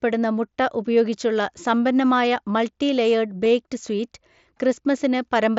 മുട്ട ഉപയോഗിച്ചുള്ള സമ്പന്നമായ മൾട്ടി ലേയേർഡ് ബേക്ക്ഡ് സ്വീറ്റ്, ക്രിസ്മസ്സിന്